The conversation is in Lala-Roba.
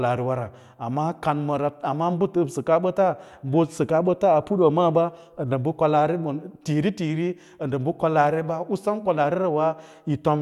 kwalaariwa ra, amne kan mara ba səkaa batass bə səkaa bəa a panthaa diwa wa ndəkwalaari ɓa thiritiiri nda ba kwalaariba be sem kwalaariba u sem kwalaarira yi tom